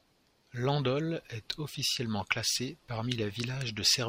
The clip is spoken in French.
Landol est officiellement classé parmi les villages de